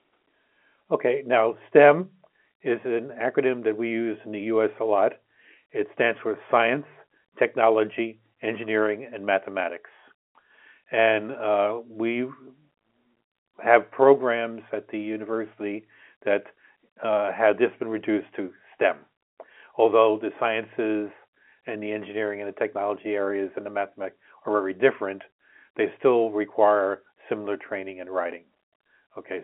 Okay, now STEM is an acronym that we use in the US a lot. It stands for Science, Technology, Engineering, and Mathematics. And uh, we have programs at the university that uh, have this been reduced to STEM, although the sciences and the engineering and the technology areas and the mathematics are very different they still require similar training in writing. Okay,